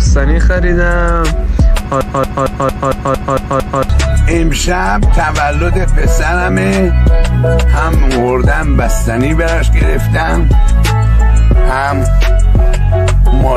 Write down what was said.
بستنی خریدم حالا امشب تولد پسرمه هم وردم بستنی براش گرفتم هم